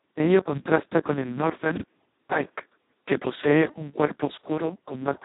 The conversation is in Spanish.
Ello contrasta con el northern pike que posee un cuerpo oscuro con marcas